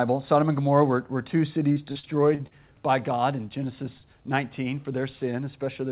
Bible. Sodom and Gomorrah were, were two cities destroyed by God in Genesis 19 for their sin, especially their